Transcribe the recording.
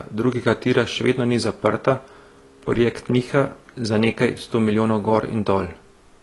drugega tira še vedno ni zaprta, projekt niha za nekaj sto milijonov gor in dol.